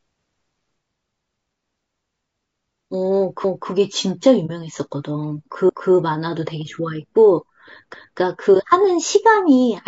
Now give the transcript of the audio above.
어, 그게 진짜 유명했었거든. 그 만화도 되게 좋아했고, 그러니까 그 하는 시간이